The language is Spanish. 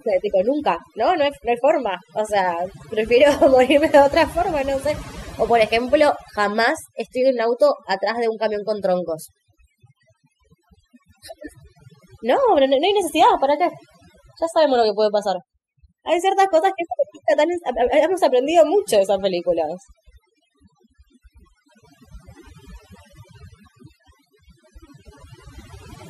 tipo, nunca, ¿no? No hay, no hay forma. O sea, prefiero morirme de otra forma, no sé. O por ejemplo, jamás estoy en un auto atrás de un camión con troncos. No, no, no no hay necesidad, ¿para qué? Ya sabemos lo que puede pasar. Hay ciertas cosas que esa película tan es- a- a- hemos aprendido mucho de esas películas.